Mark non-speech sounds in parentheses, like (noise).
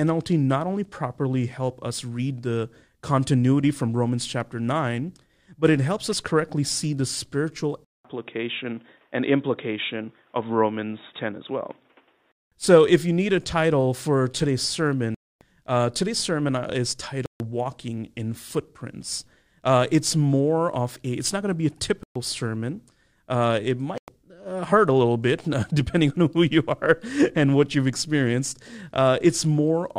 NLT not only properly help us read the continuity from Romans chapter 9, but it helps us correctly see the spiritual application and implication of Romans 10 as well. So, if you need a title for today's sermon, uh, today's sermon is titled Walking in Footprints. Uh, it's more of a, it's not going to be a typical sermon. Uh, it might uh, hurt a little bit, (laughs) depending on who you are (laughs) and what you've experienced. Uh, it's more